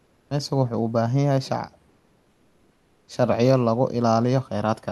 Kalluumeysigu wuxuu u baahan yahay sharciyo lagu ilaaliyo kheyraadka.